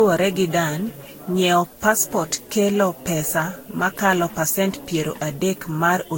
Kaluwore gi Dan, ng’iewo pasport kelo pesa mokalo pasent piero adek mar